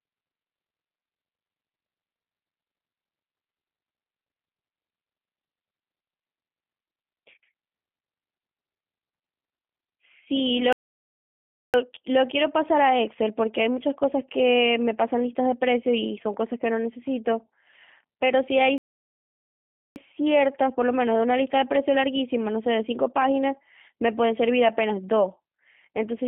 Sí, lo, lo quiero pasar a Excel porque hay muchas cosas que me pasan listas de precio y son cosas que no necesito. Pero si hay ciertas, por lo menos de una lista de precios larguísima, no sé, de cinco páginas, me pueden servir apenas dos. Entonces